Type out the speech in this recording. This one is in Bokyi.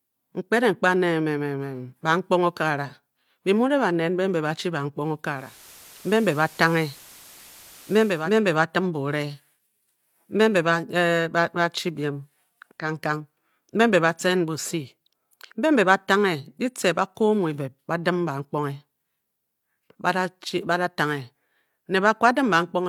mkpedeng kpa nè bank ponghe okagara, byi muu ne baned mbe ba-a-chi bank ponghe akagara, mbe mbe ba tanghe mhe mbe ba tim boore, mbé mbè ba chi biem, mbé mbè bu teen bu se, mbe mbe ba taughe, ditee na ko omu e-be na-dim bank ponghe ba a da a taighe, ne ba kwu ba-dim bank ponghe,